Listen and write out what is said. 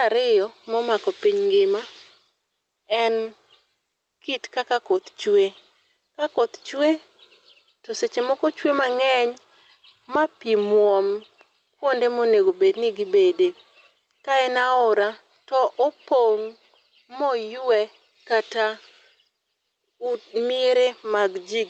ariyo, ma omako piny ngíma, en kit kaka koth chwe, ka koth chwe to seche moko ochwe mangény, ma pi mwom kuonde ma onego bed ni gi bede. Ka en aora to opong, ma oywe kata miere mag ji